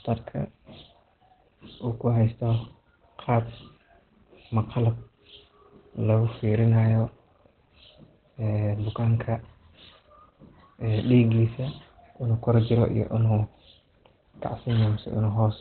daqtarka uu ku haysto qalab lagu fiirinaayo bukaanka diigisa inuu kacsan yahay mise inuu hoos